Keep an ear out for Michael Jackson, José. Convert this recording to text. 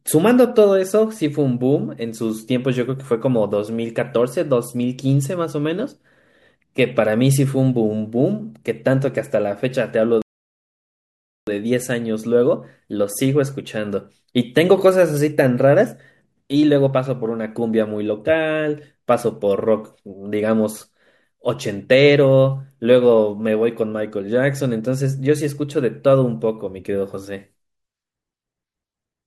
sumando todo eso, sí fue un boom en sus tiempos, yo creo que fue como 2014, 2015 más o menos que para mí sí fue un boom boom, que tanto que hasta la fecha, te hablo de 10 años luego, lo sigo escuchando. Y tengo cosas así tan raras y luego paso por una cumbia muy local, paso por rock, digamos, ochentero, luego me voy con Michael Jackson, entonces yo sí escucho de todo un poco, mi querido José.